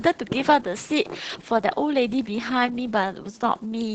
to give up the seat for the old lady behind me but it was not me